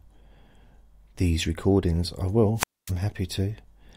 these recordings, I will. I'm happy to.